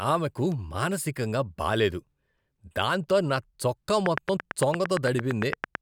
ఆమెకు మానసికంగా బాలేదు, దాంతో నా చొక్కా మొత్తం చొంగతో తడిపింది.